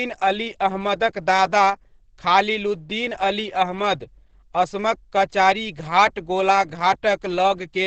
अली अहमदक दादा, खालिलुद्दिन अली अहमद असमक कचारीघाट गोलाघाटक लग के